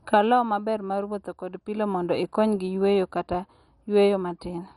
Kaw law maber mar wuoth kod pilo mondo ikonygi yueyo kata yueyo matin.